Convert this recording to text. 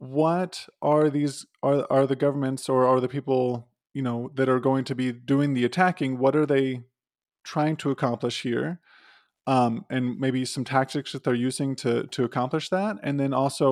what are these are are the governments or are the people you know that are going to be doing the attacking? What are they trying to accomplish here um, and maybe some tactics that they're using to to accomplish that and then also